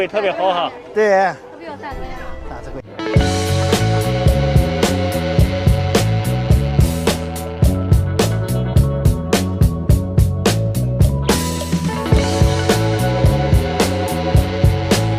碑特别好哈。对。